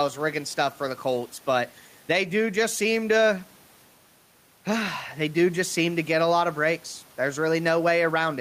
is rigging stuff for the Colts, but they do just seem to they do just seem to get a lot of breaks. There's really no way around